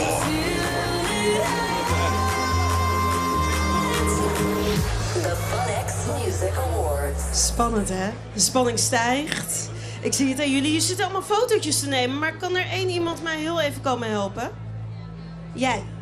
Spannend, hè? De spanning stijgt. Ik zie het aan jullie. Je zit allemaal fotootjes te nemen. Maar kan er één iemand mij heel even komen helpen? Jij.